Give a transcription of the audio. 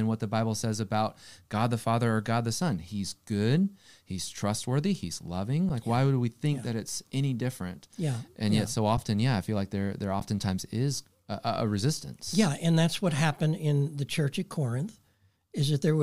what the Bible says about God the Father or God the Son? He's good, he's trustworthy, he's loving. Like yeah. why would we think yeah. that it's any different? Yeah. And yet yeah. so often, yeah, I feel like there there oftentimes is a, a resistance. Yeah, and that's what happened in the church at Corinth is that there